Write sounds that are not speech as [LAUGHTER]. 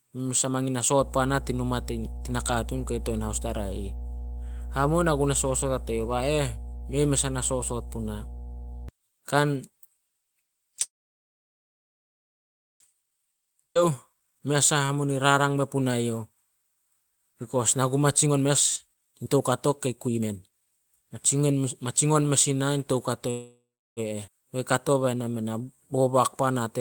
mei mes ah mangin na soot puana tin numa tin nakatun kei to in haustarai ih. Hamuo na ku na sosoot a teyouh, ba eh, mei mes ah na sosoot puna. Kan teyouh, mei mes ah raring punai youh. Bikos na ku matsingon mes tin toukato kei kui i men. [UNINTELLIGIBLE] Matsingon mes i na toukato eh. Bei kato bei mei na boboak puna